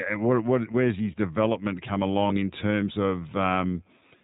yeah, what, what, where's his development come along in terms of um,